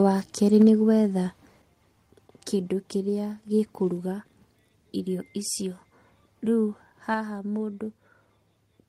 wa kerĩ nĩ gwetha kĩrĩa gĩkũruga irio icio. Rĩu haha mũndũ,